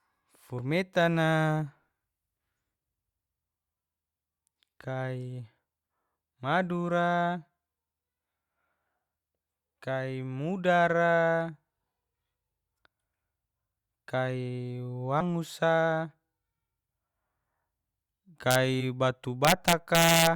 furmeta'na, kai madura, kai mudara, kai wngusa,